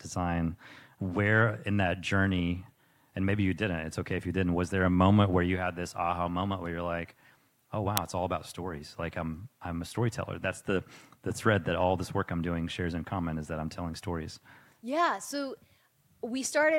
design, where in that journey and maybe you didn't, it's okay if you didn't, was there a moment where you had this aha moment where you're like, "Oh wow, it's all about stories. Like I'm I'm a storyteller." That's the the thread that all this work I'm doing shares in common is that I'm telling stories. Yeah, so we started